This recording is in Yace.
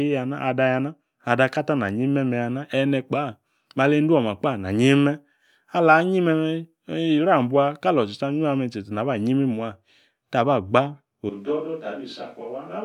key ya na. Ada ya na. Ada kata na anyi imme meya na. ene kpa. mali e̱nde oma kpa nayi imme̱. Ala anyi me̱me̱ nitabagba o̱do̱do̱ tabi isi akwa waa. Kali